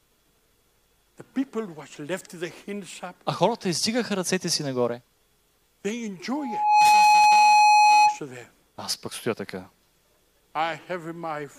А хората издигаха ръцете си нагоре. И се наслаждаваха. Аз пък стоя така.